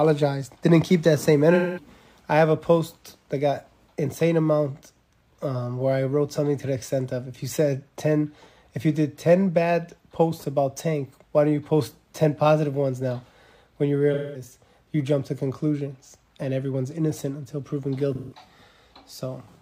apologized, didn't keep that same energy. I have a post that got insane amount um, where I wrote something to the extent of if you said 10, if you did 10 bad posts about Tank, why don't you post 10 positive ones now when you realized – you jump to conclusions and everyone's innocent until proven guilty. So